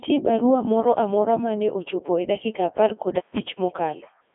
nitiere barua moro amora mane ochopo e dakika apar kod abich mokalo